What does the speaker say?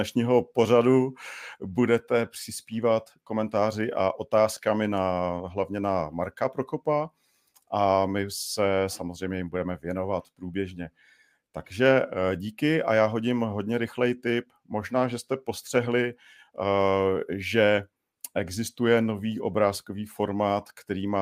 dnešního pořadu budete přispívat komentáři a otázkami na, hlavně na Marka Prokopa a my se samozřejmě jim budeme věnovat průběžně. Takže eh, díky a já hodím hodně rychlej tip. Možná, že jste postřehli, eh, že Existuje nový obrázkový formát, který má